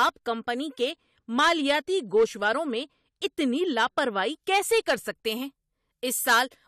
آپ کمپنی کے مالیاتی گوشواروں میں اتنی لاپروائی کیسے کر سکتے ہیں۔ اس سال